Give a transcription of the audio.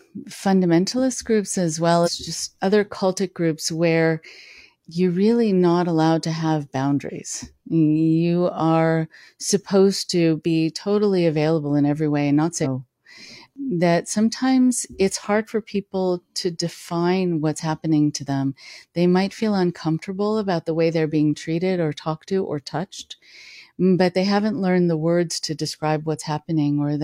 fundamentalist groups as well as just other cultic groups where you're really not allowed to have boundaries. You are supposed to be totally available in every way and not say no. That sometimes it's hard for people to define what's happening to them. They might feel uncomfortable about the way they're being treated or talked to or touched. Mm, but they haven't learned the words to describe what's happening or